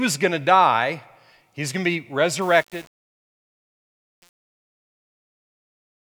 was going to die He's going to be resurrected, ascend at the right hand of the Father, and then